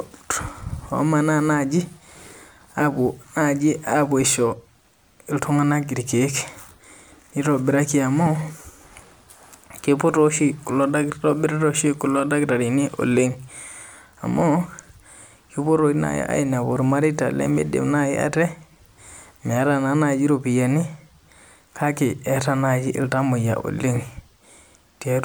omanaa naaji apuo aishoo iltung'ana irkeek kitobirita oshi kulo dakitarini oleng amu kepuo naaji ainepu irmaireta limidim ate meeta naaji eropiani make etaa naaji ilntamuoyia oleng tiatua